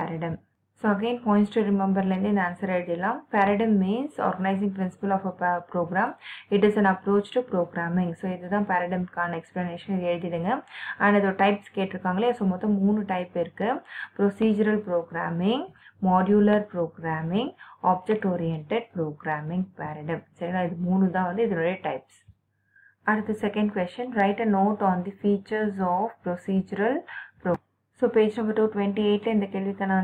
பேரடம் so again points to ரிமெம்பர்லேருந்து இந்த answer எழுதிடலாம் paradigm means organising principle of a program it is an approach to programming so இதுதான் பேரடம்க்கான explanation இது எழுதிடுங்க அண்ட் அதோட டைப்ஸ் கேட்டிருக்காங்களே ஸோ மொத்தம் மூணு டைப் இருக்குது procedural programming modular programming object orient programming paradigm சரிங்களா இது மூணு தான் வந்து இதனுடைய டைப்ஸ் அடுத்து second question write a note on the features of procedural pro so page number two twenty எயிட்டில் இந்த கேள்விக்கான